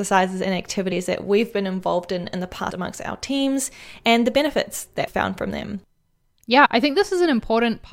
exercises and activities that we've been involved in in the past amongst our teams and the benefits that have found from them. Yeah, I think this is an important